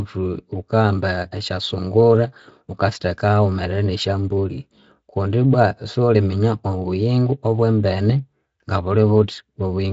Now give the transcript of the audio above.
wuthi wukahamba esyasungura wukasitheka hawumerere ne syambulhi. Kundi ibwa siwuliminya obuyingo obwembene ngabulhibuthi. Obuyingu